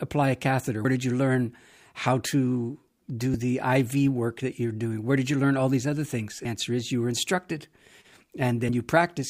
apply a catheter? did you learn how to do the IV work that you're doing? Where did you learn all these other things? answer is you were instructed and then you practiced